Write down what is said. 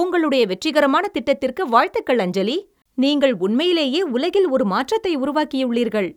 உங்களுடைய வெற்றிகரமான திட்டத்திற்கு வாழ்த்துகள், அஞ்சலி, நீங்கள் உண்மையிலேயே உலகில் ஒரு மாற்றத்தை உருவாக்கியுள்ளீர்கள்.